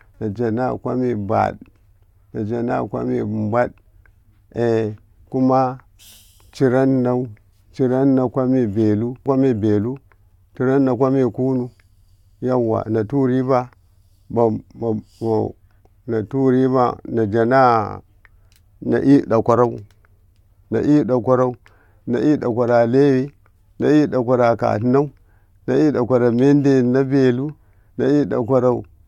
badu najana kwamme ibatsa a kumo ijana kwameumbak a kuma cirano cirano kwame balu kwame kunu natu riba natu riba najana naidakworo naidakworo aleyey naidokoro akano naidakworo ameduno delu naidokoro